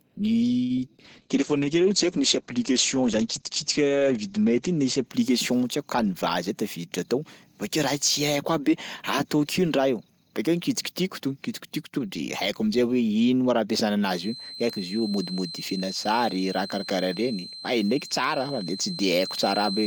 telefaoninakay leroa tsy haiko nisy application za nikitikitika videmate iny nisy application tsy haiko canva zay tafiditra tao bakeo raha i tsy haiko aby ataoko ino raha io, bakeo i nikitikitiko to nikitikitiko to de haiko amin-jaye hoe ino mo raha ampiasana anazy io, haiky zio modimodifiena sary raha karakaraha reny fa izy ndraiky tsara fa de tsy de haiko tsara aby he